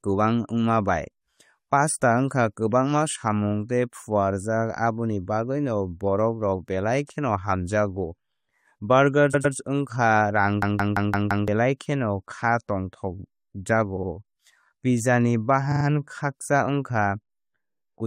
kwbang wngma bai. Pasta wngkha kwbangma samung tei phuarjak aboni bagwino borokrok belai kheno hamjakgo. Burgers wngkha rangchak belai kheno khá tongthokjago. Pizza ni bahan kakcha wngkha